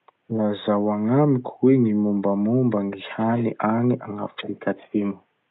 Lazao agnamiko hoe gny mombamomba gny hany agny agn'Afrika Atsimo?